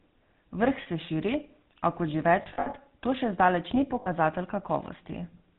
Vrh se širi, a, kot že večkrat, to še zdaleč ni pokazatelj kakovosti.